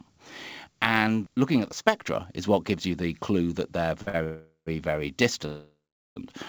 And looking at the spectra is what gives you the clue that they're very, very distant.